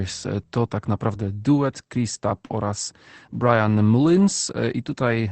E, to tak naprawdę duet Chris Tapp oraz Brian Mullins e, i tutaj